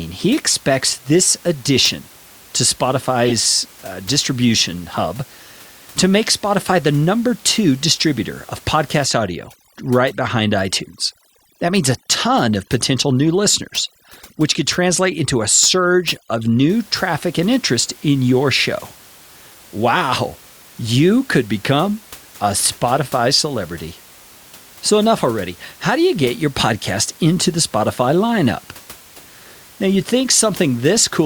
he expects this addition to Spotify's uh, distribution hub to make Spotify the number two distributor of podcast audio, right behind iTunes. That means a ton of potential new listeners, which could translate into a surge of new traffic and interest in your show. Wow, you could become a Spotify celebrity. So, enough already. How do you get your podcast into the Spotify lineup? Now, you'd think something this